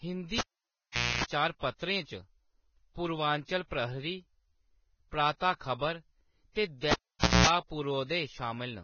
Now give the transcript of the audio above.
हिंदी समाचार पत्रें च पूर्वांचल प्रहरी, प्रातः खबर ते दा पूर्वोदय शामल न।